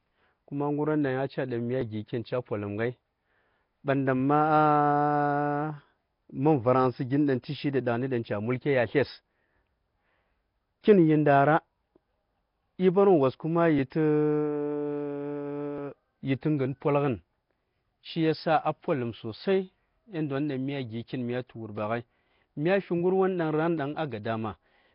kuma Ngirwon dangh ca: dan mya gi: kitn ca polhmghai, banda mha mhn varagsə gin dan ci: dhi dhami dan ca: mə:s kha yalstes; Tsənghn nda:ra ɠiɓarghn wos yitə ghn polghn, gin ngha ca: a polhn mɓun-mɓun, nh nghn-won dan mya gi: mya tu wurɓa-ghai, mya fyi ngirwon